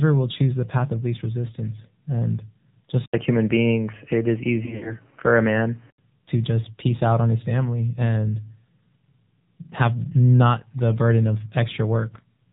will choose the path of least resistance. And just like human beings, it is easier for a man to just peace out on his family and have not the burden of extra work